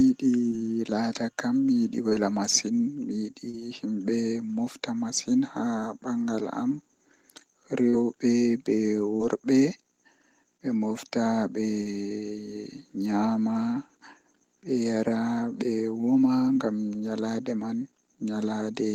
nodda goddo mi wolda e maako dow mi yerba patakewol, Ngam tomi yerbi patakewol do mi wala tabitinaare dow o laari malla o laarai